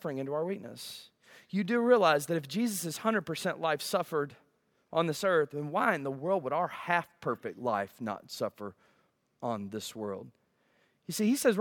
into our weakness. You do realize that if Jesus' 100% life suffered on this earth, then why in the world would our half perfect life not suffer on this world? You see, he says we're